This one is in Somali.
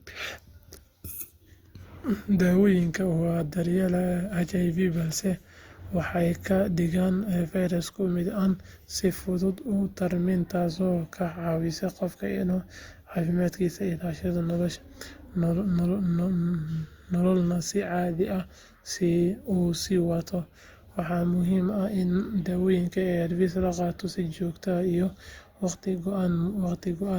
Daawooyinkan ma daweeyaan HIV balse waxay ka dhigaan fayraska mid aan si fudud u tarmin taasoo ka caawisa qofka inuu caafimaadkiisa ilaashado nololna si caadi ah u sii wato. Waxaa muhiim ah in daawooyinka ARVs la qaato si joogto ah iyo wakhti go’an